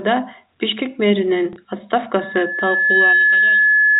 Бишкек мэринин отставкасы талкууланып атат?